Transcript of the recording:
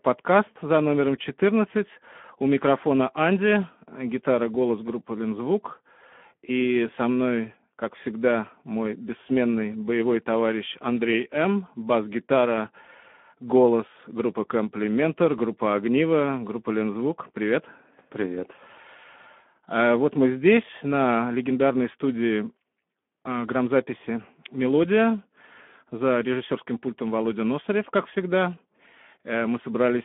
подкаст за номером 14. У микрофона Анди, гитара, голос группы Лензвук. И со мной, как всегда, мой бессменный боевой товарищ Андрей М. Бас-гитара, голос группы Комплиментор, группа Огнива, группа Лензвук. Привет. Привет. А вот мы здесь, на легендарной студии а, грамзаписи «Мелодия», за режиссерским пультом Володя Носарев, как всегда. Э, мы собрались